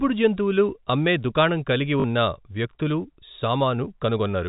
జంతువులు అమ్మే దుకాణం కలిగి ఉన్న వ్యక్తులు, సామాను కనుగొన్నారు.